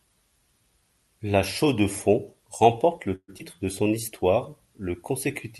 La Chaux-de-Fonds remporte le titre de son histoire, le consécutivement.